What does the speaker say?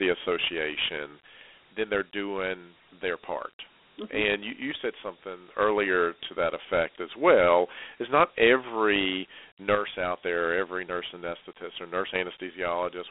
the association, then they're doing their part." Mm-hmm. And you, you said something earlier to that effect as well. Is not every nurse out there, every nurse anesthetist or nurse anesthesiologist,